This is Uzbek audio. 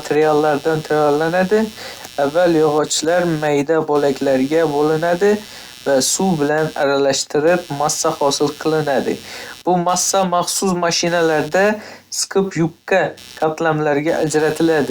materiallardan tayyorlanadi. Avval yog'ochlar mayda bo‘laklarga bo‘linadi va suv bilan aralashtirib massa hosil qilinadi. Bu massa maxsus mashinalarda siqib, yupqa qatlamlarga ajratiladi.